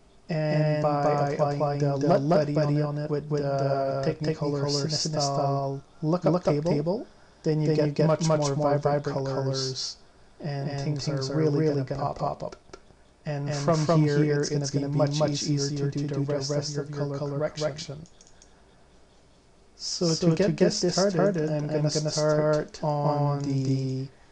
And by applying the LUT buddy on it with the Technicolor Cinestyle lookup table, then you get much more vibrant colors and things are really going to pop up and from here it's going to be much easier to do the rest of your color correction. So to get this started, I'm going to start on the